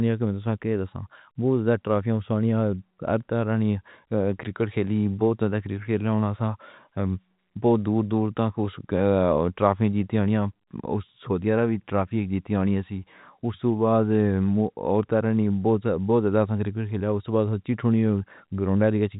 ہوندیاں نیں۔ دوسے دے دسو، بہت ساریاں ٹرافیاں سونیاں۔ ارے تارا نے کرکٹ کھیڈی، بہت زیادہ کرکٹ کھیڈ رہیا اے گا۔ بہت دور دور تک ٹرافیاں جِتیاں آئیاں، سونے دیاں ٹرافیاں جِتیاں آئیاں۔ اسی اُس ویلے مو عورتاں نے بہت زیادہ کرکٹ کھیڈا۔ اُس ویلے جی ٹھنو گراؤنڈ رکھی